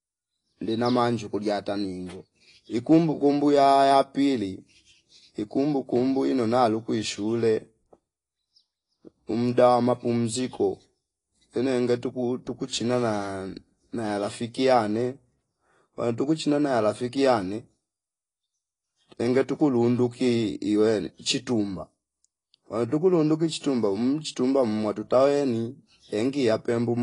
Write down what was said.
ndinama manju kudia ata mingo ikumbu kumbu ya- yapili ikumbu ikumbu ino na lukwi ishule mdaa wa mapumziko ene engetu tu- tukuchina na- na ya rafiki yane waya tukuchila na ya rafiki yane enge tukulu luunduki iwene chitumba ewe tukulu luundi chitumba mhh chitumba uumwatuta weni engia pembumo